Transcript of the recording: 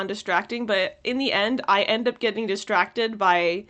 non-distracting, but in the end I end up getting distracted by